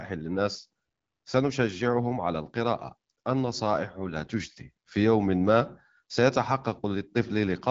للناس سنشجعهم على القراءة النصائح لا تجدي في يوم ما سيتحقق للطفل لقاء